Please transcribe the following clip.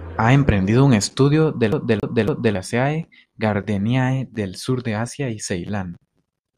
Ha emprendido un estudio de Rubiaceae-Gardeniae del sur de Asia y Ceilán.